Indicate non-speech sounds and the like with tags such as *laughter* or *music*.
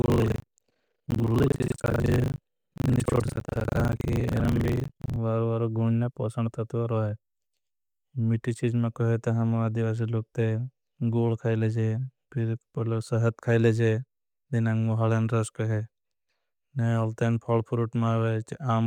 गुली। गुलीशीज काजे नहीं छोड़ सकता कि इरां भी वारु। वारु गुलने पॉसंद तत्वर है शीज में कोहेते हम आधिवासे। लोगते गुल खाईलेजे *hesitation* पबलो सहत। खाईलेजे दिनांग मुहलेन रस कोहे औलतेन फॉल फॉरूट। मावें